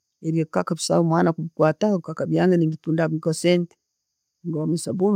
ebyo bikaka busaho mwana kubikwataho, ebikaka byange ne'bitungamu akasente ngure esabuuni